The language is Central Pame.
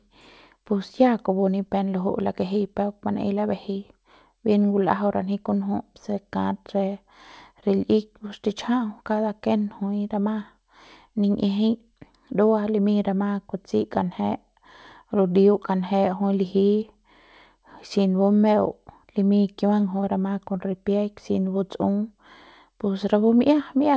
pus ya kupu ni pe luju'u lakejei peuk manaei labejei bien ngul'ajau ranji kunju se kat re re l'ik pus tichja'au kada kien jui rama nin'iejei ndua limiñ rama butsei kanje ludeu kanje jui liji sin bumeu limiñ kiuang jui rama kon ripiaik sin buts'un pus rapu mi'ia mi'ia